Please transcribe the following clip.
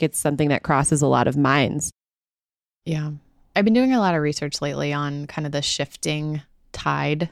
it's something that crosses a lot of minds. Yeah. I've been doing a lot of research lately on kind of the shifting tide